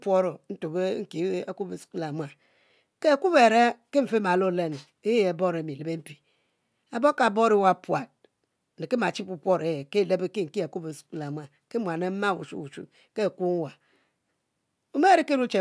puro nki akubo mual ke akubo are ki mfe malo olenu yi abore mi lw bempi abor ka bour wa puat, nri ki ma chi pupuro e'ma chi ki le muan esukuel e muan ami ki muan ama wushu wushu ke akuo mwan, mom ari ke rue che